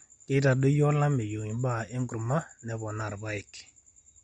keitadoyio olameyu ibaa e nkurma neponaa irpaek